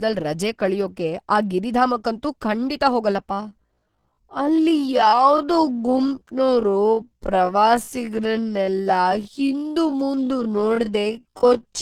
ರಜೆ ಕಳ್ಯೋಕೆ ಆ ಗಿರಿಧಾಮಕ್ಕಂತೂ ಖಂಡಿತ ಹೋಗಲ್ಲಪ್ಪ. ಅಲ್ಲಿ ಯಾವ್ದೋ ಗುಂಪ್ನೋರು ಪ್ರವಾಸಿಗ್ರನ್ನೆಲ್ಲ ಹಿಂದುಮುಂದು ನೋಡ್ದೇ ಕೊಚ್ಚಿ